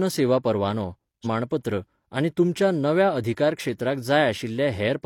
सेवा परवानो, प्रमाणपत्र, आनी तुमच्या नव्या अधिकारक्षेत्राक जाय आशिल्ले हेर